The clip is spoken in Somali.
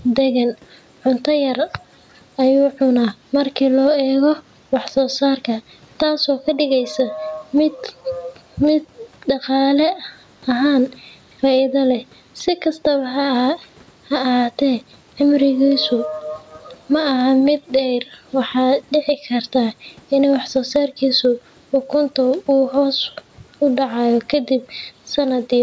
dagan, cunto yar ayuu cunaa marka loo eego wax-soosaarka, taasoo ka dhigaysa mid dhaqaale ahaan faa’iido leh. Si kastaba ha ahaatee, cimrigiisu ma aha mid dheer, waxaana dhici karta in wax-soosaarka ukunta uu hoos u dhaco kadib sanad iyo